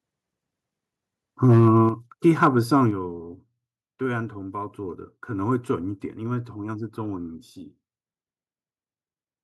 嗯，GitHub 上有对岸同胞做的，可能会准一点，因为同样是中文语系。